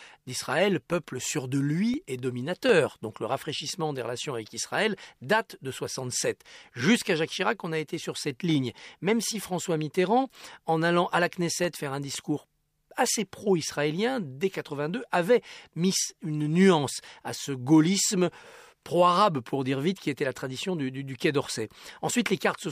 d'Israël, peuple sûr de lui et dominateur. Donc le rafraîchissement des relations avec Israël date de 67. Jusqu'à Jacques Chirac, on a été sur cette ligne. Même si François Mitterrand, en allant à la Knesset faire un discours assez pro-israélien dès 82, avait mis une nuance à ce gaullisme pro-arabe, pour dire vite, qui était la tradition du Quai d'Orsay. Ensuite, les cartes se